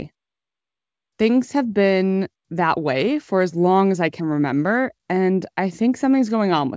things have been that way for as long as I can remember, and I think something's going on with